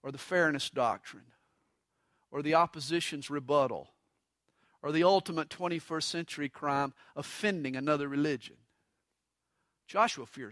or the fairness doctrine or the opposition's rebuttal or the ultimate 21st century crime offending another religion. Joshua fears